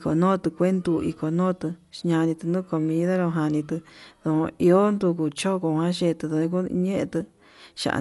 notuu kuendoi ikonutu yanitu no'o komidero jan nanitu no iho nduku chokojan, yeko ndekuu ñeto'o chandetu